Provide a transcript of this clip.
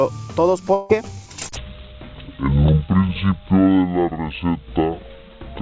todos porque en un principio de la receta te